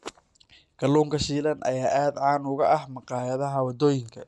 Kalluunka shiilan ayaa aad caan uga ah maqaayadaha waddooyinka.